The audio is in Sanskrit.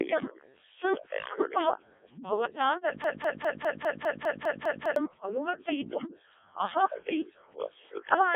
सङ्क्रामकः! भवता तथा अनुवर्तयितुं अहमपि उत्सुकः